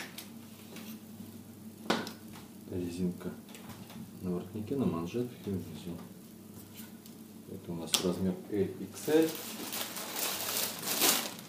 Резинка на воротнике, на манжетке внизу. Это у нас размер LXL.